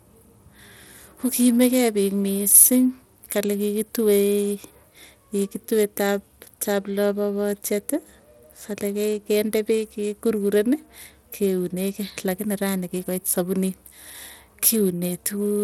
kokiimikei piik misiing kale kikitue talopotyeti salee kende peek kekurkureni keunekei lakini ranii kikoit sapunit kiunee tuguki,